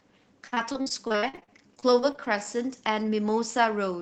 Katong Square Clover Crescent and Mimosa Road